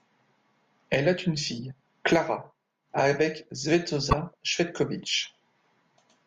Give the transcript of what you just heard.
Elle a une fille, Klara, avec Svetozar Cvetkovic.